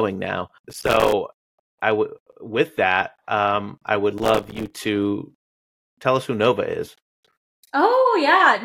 going now. So I would with that, um, I would love you to tell us who Nova is. Oh yeah,